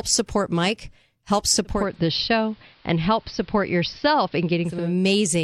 support Mike, help support this show, and help support yourself in getting some amazing,